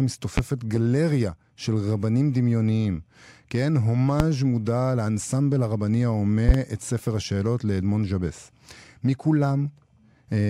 מסתופפת גלריה של רבנים דמיוניים. כן, הומאז' מודע לאנסמבל הרבני ההומה את ספר השאלות לאדמון ג'בס. מכולם, אה,